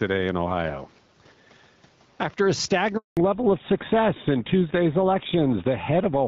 today in ohio after a staggering level of success in Tuesday's elections, the head of